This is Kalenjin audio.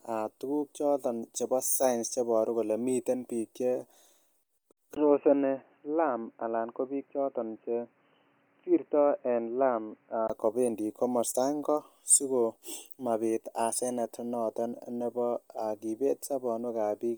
tuguk choto chebo signs kobaru kole miten bik che crossing alarm kobendii kamasto ngo sikomabit asenet noto nebo kibetu sabonuek kab bik